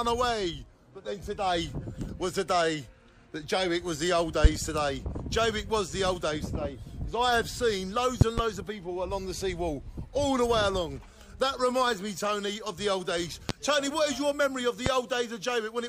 away. But then today was the day that Jaywick was the old days today. Jaywick was the old days today. Because I have seen loads and loads of people along the seawall all the way along. That reminds me, Tony, of the old days. Tony, what is your memory of the old days of Jaywick when it